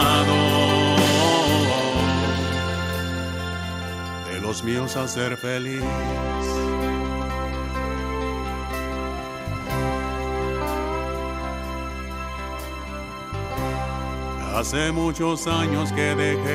lado de los míos a ser feliz. Hace muchos años que dejé